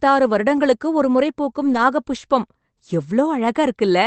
வருடங்களுக்கு ஒரு முறை பூக்கும் நாக புஷ்பம், எவ்ளோ அழகா இருக்குல்ல...